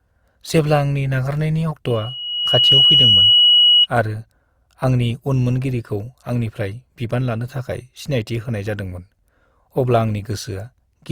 जेब्ला आंनि नागारनायनि अक्ट'आ खाथियाव फैदोंमोन आरो आंनि उनमोनगिरिखौ आंनिफ्राय बिबान लानो थाखाय सिनायथि होनाय जादोंमोन अब्ला आंनि गोसोआ